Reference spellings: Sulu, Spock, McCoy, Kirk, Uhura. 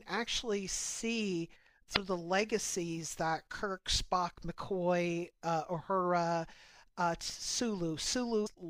actually see of the legacies that Kirk, Spock, McCoy, uh, Uhura, uh, Sulu. Sulu